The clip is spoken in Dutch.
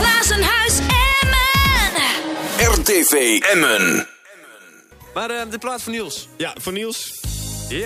Glazen Huis Emmen. RTV Emmen. Maar uh, de plaats van Niels. Ja, voor Niels. Ja